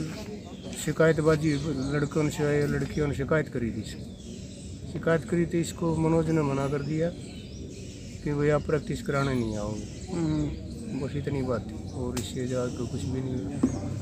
शिकायतबाजी लड़कों शिकायत लड़कियों ने शिकायत करी थी शिकायत करी थी इसको मनोज ने मना कर दिया कि भैया प्रैक्टिस कराने नहीं आओगे हम्म। बस इतनी बात थी और इससे ज़्यादा कुछ भी